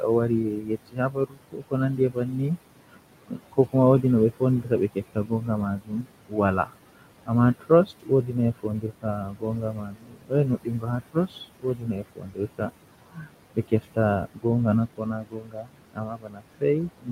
ko